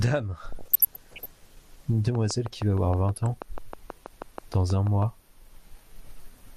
Dame !… une demoiselle qui va avoir vingt ans… dans un mois…